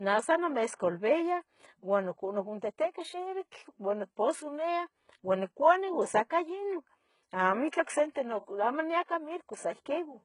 neh sa nonescolbia, ua nocontihtiqui xibitl ua nicposonia au nicuni ua sa ica yeh ino, amo itla ocsente, nuc amo niah cah mierco, sa iquiu